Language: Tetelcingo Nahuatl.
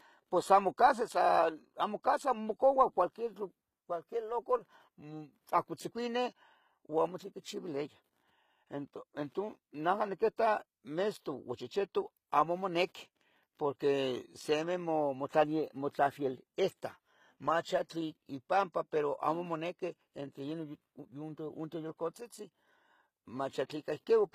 pos amo cahsi sa amo cahsi amo mocoua, cualquier, cualquier lucar guahcotzicuini amo tlen icchiuiliah, entu, entun, naha niquita, mestu ua chechetu amo monequih, porque semeh motlali matlafielitah mach ya tli ipampa pero amo moniqui entre, entre yulcatzitzi, mach tleca ihquiu